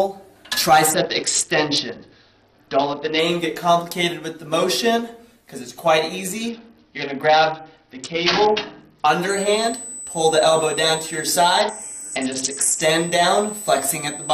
tricep extension. Don't let the name get complicated with the motion because it's quite easy. You're going to grab the cable underhand, pull the elbow down to your side, and just extend down, flexing at the